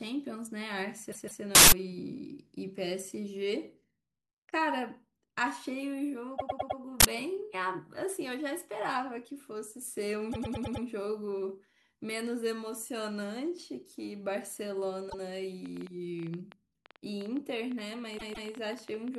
Champions, né? Arsenal e, e PSG. Cara, achei o jogo bem. a- Assim, eu já esperava que fosse ser um jogo menos emocionante que Barcelona e, e Inter, né? Mas achei um